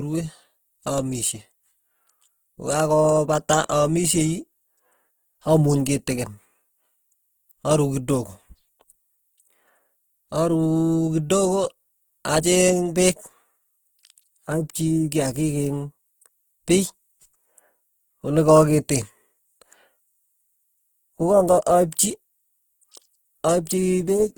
urwee, aamishe, kokakopata aamishei amuny kitikin, aru kitogo, aruu kidogo, acheng peek, aipchi kiakiik ing' piy, olekaaketen. kokang'aipchi aipchi peek,